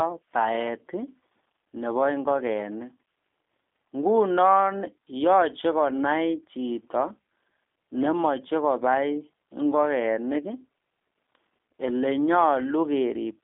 nebobaet nebo ingokenik ingunon yoche konai chito nemoche kobai ingokenik elenyolu keribto